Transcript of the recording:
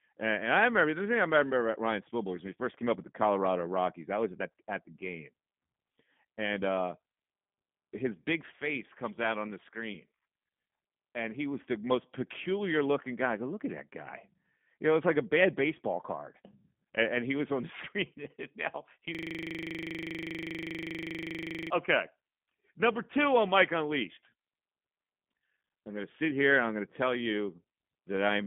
And, and I remember the thing I remember about Ryan Spilborghs when he first came up with the Colorado Rockies. I was at that at the game, and his big face comes out on the screen. And he was the most peculiar looking guy. I go, look at that guy. You know, it's like a bad baseball card. And, and he was on the screen. now he's okay. Number two on Mike Unleashed. I'm going to sit here. and I'm going to tell you that I am